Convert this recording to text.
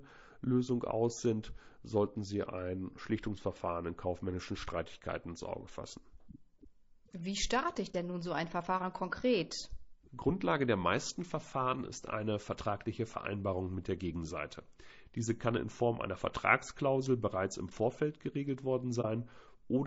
Lösung aus sind, sollten Sie ein Schlichtungsverfahren in kaufmännischen Streitigkeiten ins Auge fassen. Wie starte ich denn nun so ein Verfahren konkret? Grundlage der meisten Verfahren ist eine vertragliche Vereinbarung mit der Gegenseite. Diese kann in Form einer Vertragsklausel bereits im Vorfeld geregelt worden sein